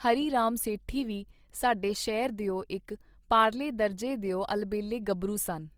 ਹਰੀ ਰਾਮ ਸੇਠੀ ਵੀ ਸਾਡੇ ਸ਼ਹਿਰ ਦਿਓ ਇਕ ਪਾਰਲੇ ਦਰਜੇ ਦਿਓ ਅਲਬੇਲੇ ਗੱਭਰੂ ਸਨ.